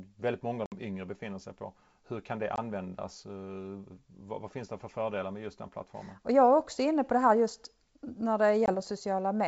väldigt många de yngre befinner sig på hur kan det användas? Eh, vad, vad finns det för fördelar med just den plattformen? Och jag är också inne på det här just när det gäller sociala